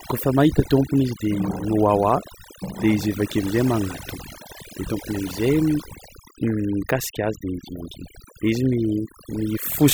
koa afa mahita tômpiny izyy de mihoàhoà de izy avake aminjay magnantogno de tômpiny amin'izay mikasiky azy de izy mangigny de mi- mifosifosy